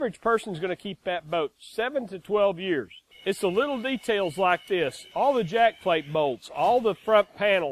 person's going to keep that boat 7 to 12 years. It's the little details like this, all the jack plate bolts, all the front panel,